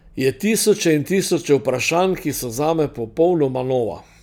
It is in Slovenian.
Je tisoče in tisoče vprašanj, ki so zame popolnoma nova.